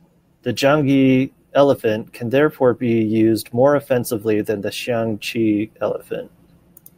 The janggi elephant can therefore be used more offensively than the xiangqi elephant.